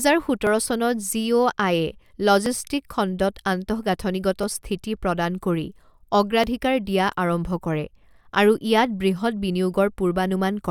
সোতৰ চনত G O আইয়ে লজিষ্টিক খণ্ডক আন্তঃগাঁথনিগত স্থিতি প্ৰদান কৰি অগ্ৰাধিকাৰ দিয়া আৰম্ভ কৰে আৰু ইয়াত বৃহৎ বিনিয়োগৰ পূৰ্বানুমান